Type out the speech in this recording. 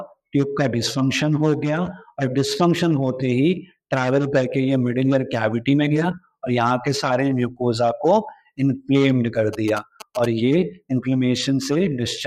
tube का dysfunction हो गया और डिसफंक्शन होते ही ट्रैवल करके ये मिडिल ईयर कैविटी में गया और यहाँ के सारे म्यूकोजा को इन्फ्लेम्ड कर दिया और ये इन्फ्लेमेशन से